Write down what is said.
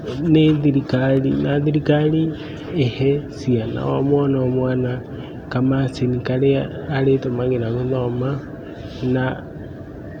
nĩ thirikari. Na thirikari ihe ciana o mwana o mwana kamacini karĩa arĩtũmagĩra gũthoma, na